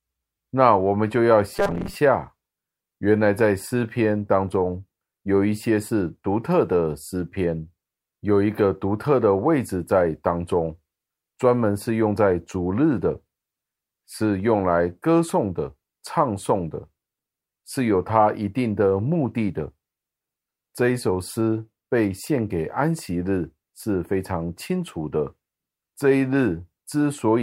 那我们就要想一下，原来在诗篇当中。有一些是独特的诗篇，有一个独特的位置在当中，专门是用在主日的，是用来歌颂的、唱颂的，是有它一定的目的的。这一首诗被献给安息日是非常清楚的。这一日之所